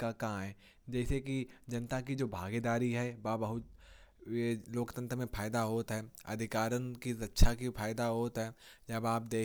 हैं जैसे की जनता की भागीदारी। लोकतंत्र में जनता की भागीदारी काफी होती है जो इसकी ताकत है। अधिकारों की रक्षा लोकतंत्र में